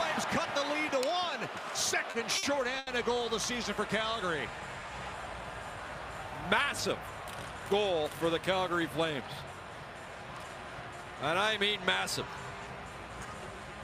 Flames cut the lead to one. Second short-handed goal of the season for Calgary. Massive goal for the Calgary Flames. And I mean massive.